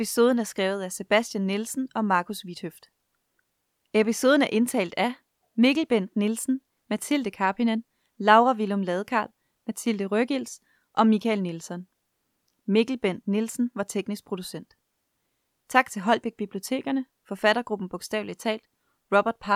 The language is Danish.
Episoden er skrevet af Sebastian Nielsen og Markus Vithøft. Episoden er indtalt af Mikkel Bent Nielsen, Mathilde Karpinen, Laura Willum Ladekarl, Mathilde Røgils og Michael Nielsen. Mikkel Bent Nielsen var teknisk producent. Tak til Holbæk Bibliotekerne, forfattergruppen Bogstaveligt Talt, Robert Parr